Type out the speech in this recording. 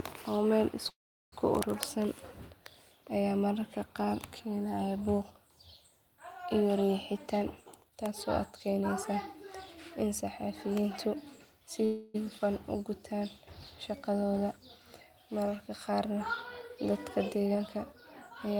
oo Mel isku urursan Aya mararka qaar kenaya buuq iyo rixitaan taaso adkeyneysa in saxafiyuntu sifan u gutaan shaqadhodha. Mararka qaar dadka deeganka Aya